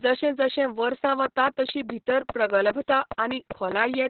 जशें जशें वर्सा वता तशी भितर प्रगलभता आनी खोलाय येत